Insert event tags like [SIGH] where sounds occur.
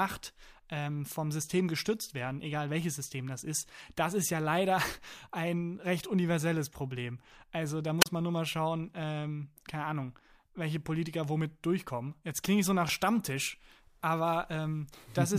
Macht ähm, vom System gestützt werden, egal welches System das ist, das ist ja leider [LAUGHS] ein recht universelles Problem. Also da muss man nur mal schauen, ähm, keine Ahnung, welche Politiker womit durchkommen. Jetzt klinge ich so nach Stammtisch, aber ähm, das